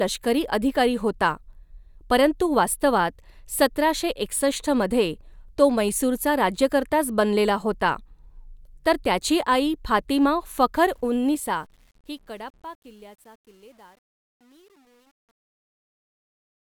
लष्करी अधिकारी होता, परंतु वास्तवात सतराशे एकसष्ट मध्ये तो म्हैसूरचा राज्यकर्ताच बनलेला होता, तर त्याची आई फातिमा फखर ऊन निसा ही कडाप्पा किल्ल्याचा किल्लेदार मीर मुईन उद दिन याची मुलगी होती.